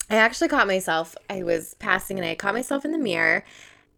I actually caught myself, I was passing and I caught myself in the mirror